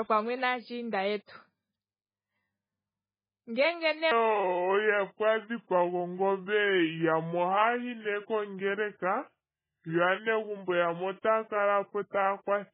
pamwe naatshinda yetu, ngeenge ne opwa dhipagwa ongombe, yamwe ohaya hi ne kongeleka, yo aanegumbo yamwe otaa kalapo taya